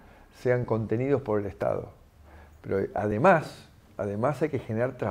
sean contenidos por el Estado. Pero además, además hay que generar